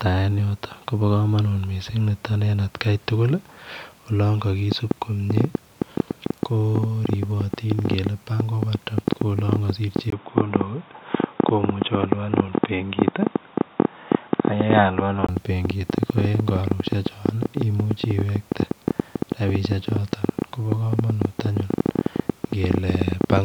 wektaen yotton Kobo kamanut nitoon en at Kai tuguul ii olaan kakisuip ripotiin komyei ngele [bank overdraft] ko olaan kasiit chepkondok ii komuchei kolupaan akoot be kit ii ko ye kalupanuun akoot benkiit ii ko en karosheek chotoon ko imuche iwegtoi koba kamanut ngele [bank